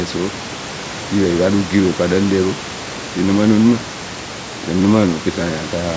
esoor. sibha ibha ana ugir o pibha ana tale bho. enoman onuma. tibha ana ugir o pesi enaan